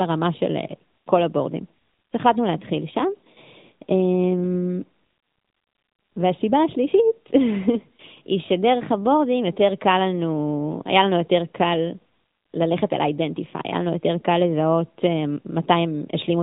לרמה של אה, כל הבורדים. אז החלטנו להתחיל שם. אמ, והסיבה השלישית היא שדרך הבורדים יותר קל לנו, היה לנו יותר קל ללכת על אידנטיפיי, היה לנו יותר קל לזהות אה, מתי הם השלימו